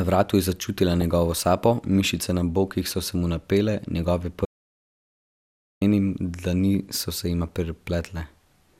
vratu je začutila njegovo sapo, mišice na bokih so se mu napele, njegove njenim, dlani so se jima prepletle.